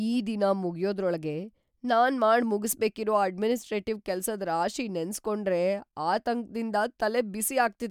ಈ ದಿನ ಮುಗ್ಯೋದ್ರೊಳ್ಗೆ ನಾನ್ ಮಾಡ್‌ ಮುಗುಸ್ಬೇಕಿರೋ ಅಡ್ಮಿನಿಸ್ಟ್ರೇಟಿವ್ ಕೆಲ್ಸದ್ ರಾಶಿ ನೆನ್ಸ್‌ಕೊಂಡ್ರೇ ಆತಂಕ್ದಿಂದ ತಲೆಬಿಸಿ ಆಗ್ತಿದೆ.